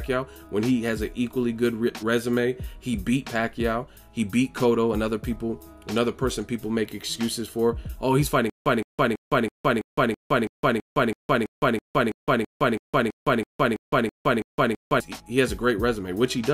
Pacquiao when he has an equally good re resume. He beat Pacquiao. He beat Cotto and other people, another person people make excuses for. Oh, he's fighting he's he has a great resume, which he